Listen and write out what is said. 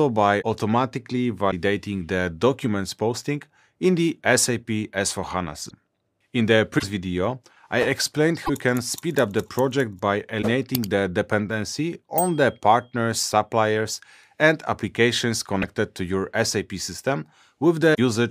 by automatically validating the documents posting in the SAP S4HANA system. In the previous video, I explained you can speed up the project by eliminating the dependency on the partners, suppliers and applications connected to your SAP system with the usage